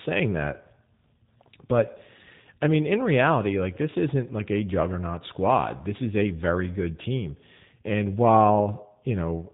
saying that. But I mean, in reality, like this isn't like a juggernaut squad. This is a very good team. And while, you know,